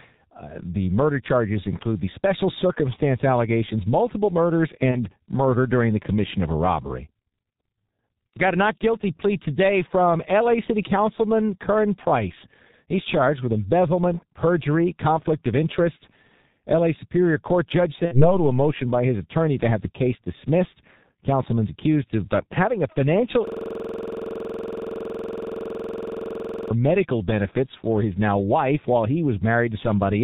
Uh, the murder charges include the special circumstance allegations, multiple murders, and murder during the commission of a robbery. Got a not guilty plea today from LA City Councilman Curran Price. He's charged with embezzlement, perjury, conflict of interest. LA Superior Court judge said to a motion by his attorney to have the case dismissed. Councilman's accused of uh, having a financial medical benefits for his now wife while he was married to somebody